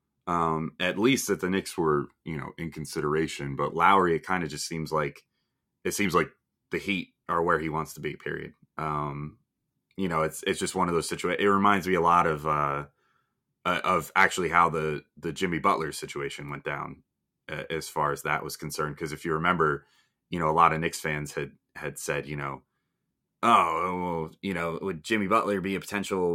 um, at least that the Knicks were, you know, in consideration. But Lowry, it kind of just seems like it seems like the Heat are where he wants to be. Period. Um, you know, it's it's just one of those situations. It reminds me a lot of uh, uh, of actually how the the Jimmy Butler situation went down, uh, as far as that was concerned. Because if you remember, you know, a lot of Knicks fans had had said, you know, oh, well, you know, would Jimmy Butler be a potential,